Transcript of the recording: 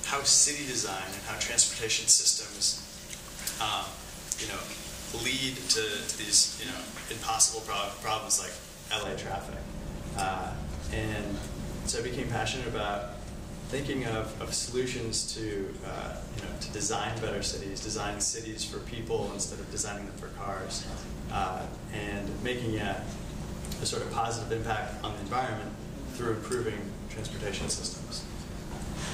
how city design and how transportation systems um, you know lead to, to these you know impossible problems like LA traffic. Uh, and so I became passionate about thinking of, of solutions to uh, you know to design better cities, design cities for people instead of designing them for cars, uh, and making a, a sort of positive impact on the environment through improving transportation systems.